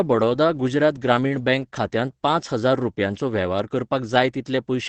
Baroda Gujarat Gramin bank खात्यांत पांच हजार रुपयांचो वेव्हार करपाक जाय तितले पयशे